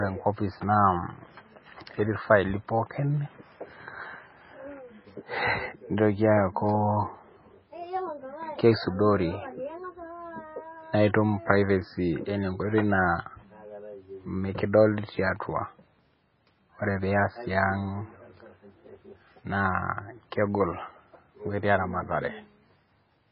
ore enkopis naa ketii ifaili pookin, nitoki aku keisudori, na itum privacy yani enkoitoi naa mikidoli tiatua. Ore pias tiang',naa kegol. Amu ketii eramatare.